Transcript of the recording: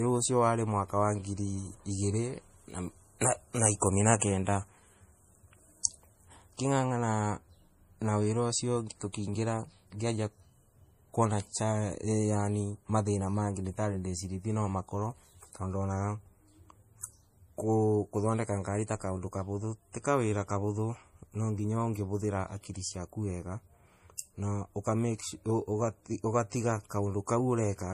Riu ucio wari mwaka wa ngiri igiri na ikumi na kenda nging’ang’ana na wira ucio tukiingira ngiambiriria kwona challenge yaani mathina mengi ndieciririe tondu wana kuthondeka ngari ta kawira karothu, ti kawira karothu nanginya ungiruthira akili ciaku wega na ugatiga kaundu kau ureka